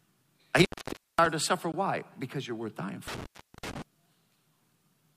I to suffer. Why? Because you're worth dying for.